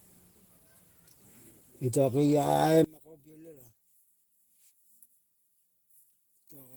iota kea ema kong piel io,